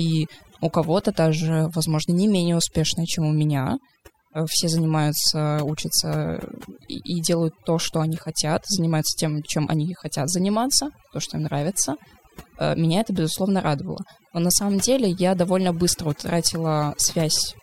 и у кого-то даже, возможно, не менее успешная, чем у меня. Э, все занимаются, учатся и, и делают то, что они хотят, занимаются тем, чем они хотят заниматься, то, что им нравится — Э, меня это, безусловно, радовало. Но на самом деле я довольно быстро утратила связь